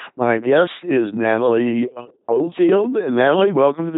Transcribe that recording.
My guest is Natalie Oldfield. And Natalie, welcome to the